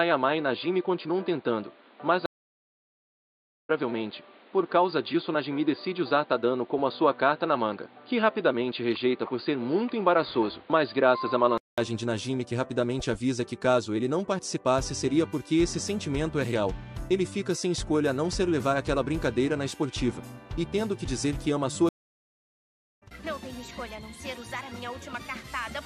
Yamai e Najimi continuam tentando, mas miseravelmente. Por causa disso Najimi decide usar Tadano como a sua carta na manga, que rapidamente rejeita por ser muito embaraçoso, mas graças à malandragem de Najimi que rapidamente avisa que caso ele não participasse seria porque esse sentimento é real, ele fica sem escolha a não ser levar aquela brincadeira na esportiva, e tendo que dizer que ama sua Não tenho escolha a não ser usar a minha última cartada.